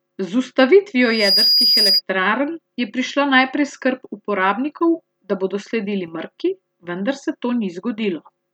Z ustavitvijo jedrskih elektrarn je prišla najprej skrb uporabnikov, da bodo sledili mrki, vendar se to ni zgodilo.